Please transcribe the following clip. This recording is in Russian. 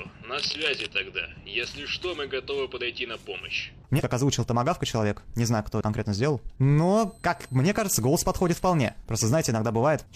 на связи тогда. Если что, мы готовы подойти на помощь. Мне как озвучил Томагавка человек. Не знаю, кто конкретно сделал. Но, как мне кажется, голос подходит вполне. Просто, знаете, иногда бывает,